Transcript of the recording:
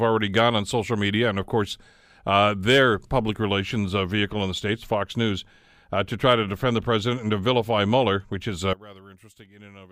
already gone on social media and, of course, uh, their public relations uh, vehicle in the States, Fox News, to try to defend the president and to vilify Mueller, which is rather interesting in and of